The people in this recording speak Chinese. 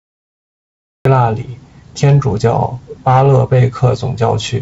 腊礼天主教巴勒贝克总教区